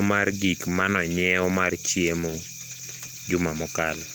mar gik mano nyiew mar chiemo juma mokalo